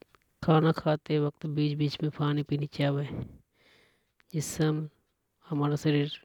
खाना खाते समय बीच बीच में पानी पीनी चावे जिसे हमारा शरीर